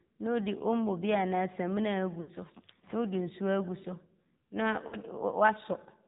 ne wode samina bi agu so ne wode nsuo agu so ne woasɔ.